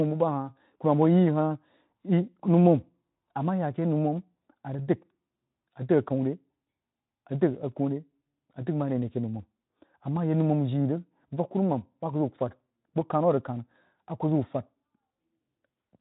nummum bah hə kuruman hoo yak yí ha amah yah keh nummum a rig dəg akhaw re yal a rig dəg mare ane akea nummum a mad yak nummun jii rig yak kurumam mah a kui zəg uhh fed bug kanu a ri, kana